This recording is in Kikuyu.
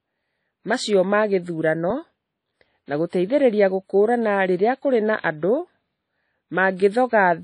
macio ma gĩthurano , na gũteithĩrĩria gũkũrana rĩrĩa kũrĩ na andũ mangĩthoga